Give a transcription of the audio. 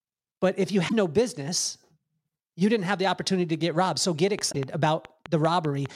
but if you had no business, you didn't have the opportunity to get robbed. So get excited about the robbery,